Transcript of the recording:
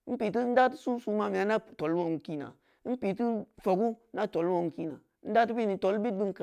in pi teu nda teu susu man bey aida tool wong kina ida ten beni tool bid bein